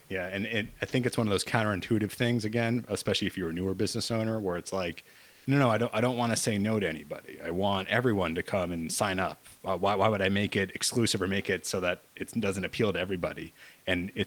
yeah and and i think it's one of those counterintuitive things again especially if you're a newer business owner where it's like no no i don't i don't want to say no to anybody i want everyone to come and sign up uh, why, why would i make it exclusive or make it so that it doesn't appeal to everybody and